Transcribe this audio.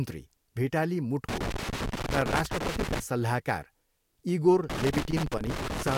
मन्त्री Vitaly Mutko र राष्ट्रपतिका सल्लाहकार इगोर लेभिटिन पनि